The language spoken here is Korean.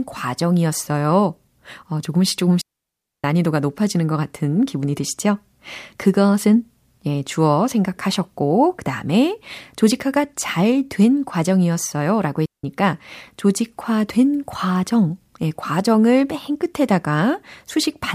과정이었어요. 어, 조금씩 조금씩 난이도가 높아지는 것 같은 기분이 드시죠? 그것은 예, 주어 생각하셨고, 그 다음에 조직화가 잘 된 과정이었어요. 라고 했으니까 조직화 된 과정. 예, 과정을 맨 끝에다가 수식